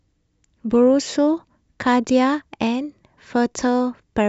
Brosol Kordel's and Furtere